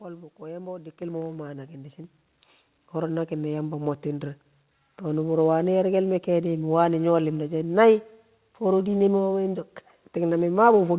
ko̱lbu̱ ko yamba we dekel mo maa nakin di̱shi̱ wo̱ro̱ nakin ne yamba mottin di̱r to nu̱buro wani ye̱rke̱l me ke̱e̱di̱ me wane̱ nyo̱ li̱mda she̱ nai fo̱ro̱ dine mu yang ye̱shi mi̱ sho̱